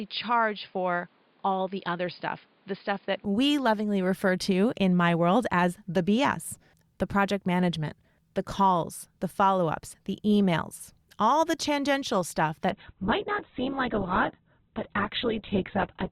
charge for all the other stuff, the stuff that we lovingly refer to in my world as the BS, the project management, the calls, the follow ups, the emails, all the tangential stuff that might not seem like a lot, but actually takes up a